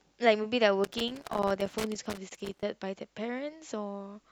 like maybe they are working or their phone is confiscated by their parents so